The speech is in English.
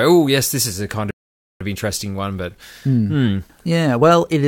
oh yes this is a kind of interesting one but mm. Mm. yeah well it